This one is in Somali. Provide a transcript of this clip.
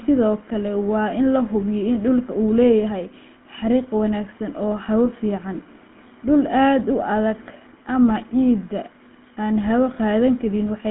sidoo kale waa in la hubiyaa in dhulka uu leeyahay xariiq wanaagsan oo hawo fiican. Dhul aad u adag ama ciidda aan hawo qaadi karin waxay